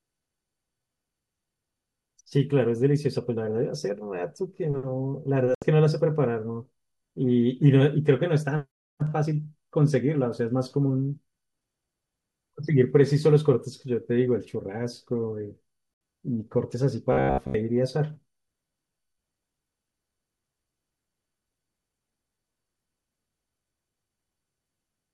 Sí, claro, es delicioso. Pues la verdad, yo hace rato que no. La verdad que no la sé preparar, ¿no? Y, y, no, y creo que no es tan fácil conseguirla. O sea, es más común conseguir preciso los cortes que yo te digo, el churrasco eh, y, cortes así para freír y asar.